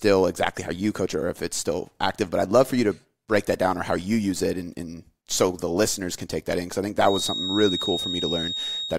still exactly how you coach or if it's still active, but I'd love for you to break that down or how you use it and, and so the listeners can take that in because I think that was something really cool for me to learn that